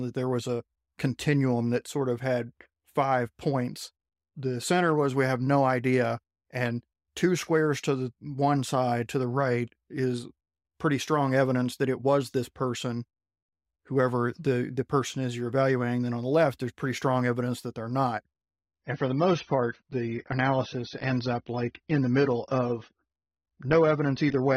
that there was a continuum that sort of had five points. The center was we have no idea and two squares to the one side to the right is pretty strong evidence that it was this person whoever the the person is you're evaluating then on the left there's pretty strong evidence that they're not and for the most part the analysis ends up like in the middle of no evidence either